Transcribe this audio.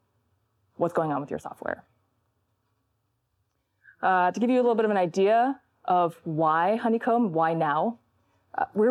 what's going on with your software. Uh, to give you a little bit of an idea of why Honeycomb, why now, uh, we're